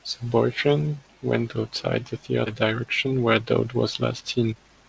The boyfriend went outside the theater the direction where Dodd was last seen.